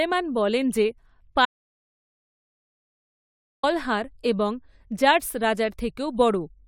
সুলেমান বলেন যে, বলহার এবং জার্‌স রাজার থেকেও বড়।